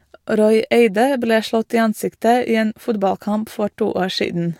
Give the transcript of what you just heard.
Roy Eide ble slått i ansiktet i en fotballkamp for to år siden.